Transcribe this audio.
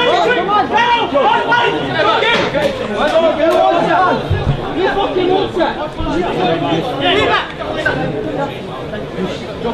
Push